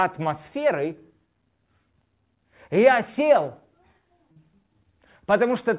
атмосферы, я сел, потому что